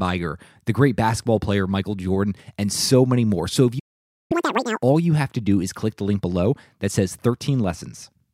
Iger, the great basketball player Michael Jordan, and so many more. So if you want that right now, all you have to do is click the link below that says 13 lessons.